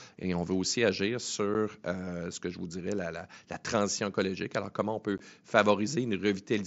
Et on veut aussi agir sur euh, ce que je vous dirais, la, transition écologique. Alors, comment on peut favoriser une revitalisation